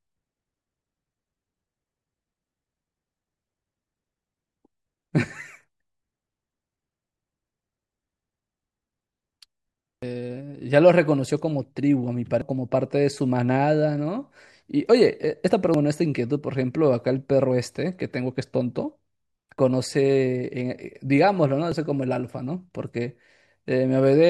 eh, ya lo reconoció como tribu, a mi parecer, ¿no? Como parte de su manada, ¿no? Y oye, e- esta pregunta tengo, ¿no? Esta inquietud, por ejemplo, acá el perro este, que tengo que es tonto. reconoce, en- eh, digámoslo, ¿no? reconoce como el alfa, ¿no? Porque eh, me obedece,